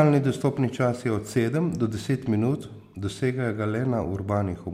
dostopni čas je od sedem do deset minut, dosegajo ga le na urbanih